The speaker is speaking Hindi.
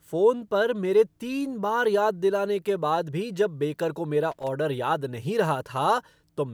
फ़ोन पर मेरे तीन बार याद दिलाने के बाद भी जब बेकर को मेरा ऑर्डर याद नहीं रहा था तो